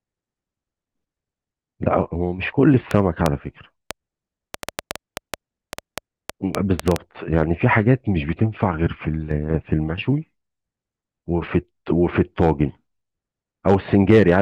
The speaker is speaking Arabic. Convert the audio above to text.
لا هو مش كل السمك على فكرة بالظبط يعني في حاجات مش بتنفع غير في ال- في المشوي وفي الت... وفي الطاجن او السنجاري